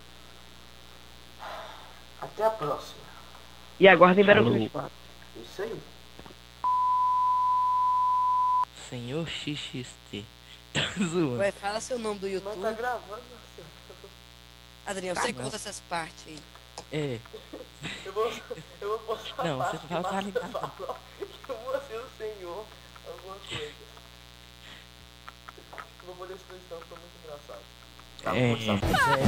Até a próxima. E aguardem Falou. Battlefield 4. Isso aí. Senhor XXT. Tá zoando. Ué, fala seu nome do YouTube. Mas tá gravando, Marcelo. Adriano, tá você que usa essas partes aí. É. eu, vou, eu vou postar Não, você não vai usar nada. Falou que eu vou ser o senhor alguma coisa. Eu vou poder escrever isso foi muito engraçado. Tá, é.